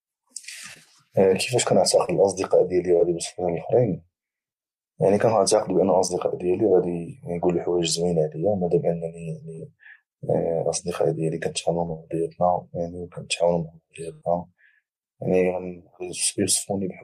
كيفاش كانعتقد الاصدقاء ديالي غادي يوصفوني الاخرين يعني كنعتقد ان الاصدقاء ديالي غادي يقولوا الحوايج زوينه علي ما دام انني يعني الاصدقاء ديالي كنتعاونوا مع بعضياتنا ويعني غادي يوصفوني بحوايج